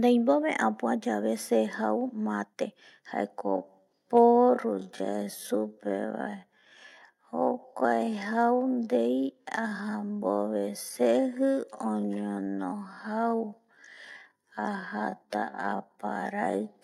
Deibobe apua yabe se jau mate jaeko poro yae supe bae jokuae jau dei aja bove seji oñono jau ajata aparaiki